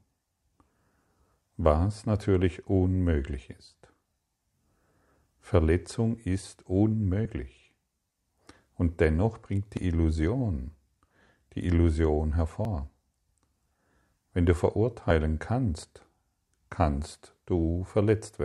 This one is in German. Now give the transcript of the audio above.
was natürlich unmöglich ist. Verletzung ist unmöglich. Und dennoch bringt die Illusion, die Illusion hervor. Wenn du verurteilen kannst, kannst du verletzt